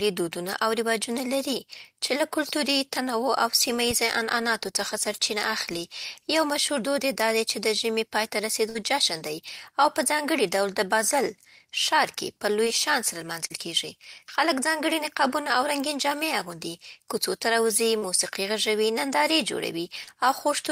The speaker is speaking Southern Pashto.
دودونه او رواجونه لري، چې له کلتوري تنوع او سیمه‌ییزو عنعناتو څخه سرچینه اخلي. یو مشهور دود یې دا دی چې د ژمي پای ته رسېدو جشن دی، او په ځانګړي ډول د بازل ښار کې په لوي شان سره لمانځل کېږي. خلک ځانګړي نقابونه او رنګین جامې اغوندي، کوڅو ته راوځي، موسیقي غږوي، نندارې جوړوي، او خوږ